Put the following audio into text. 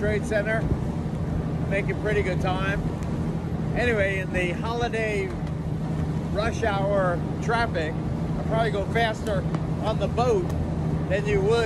Trade Center. Making pretty good time. Anyway, in the holiday rush hour traffic, I probably go faster on the boat than you would